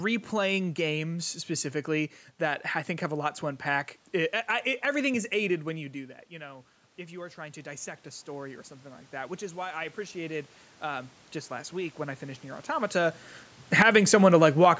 replaying games specifically that I think have a lot to unpack. It, I, it, everything is aided when you do that, you know, if you are trying to dissect a story or something like that, which is why I appreciated um, just last week when I finished NieR Automata having someone to like walk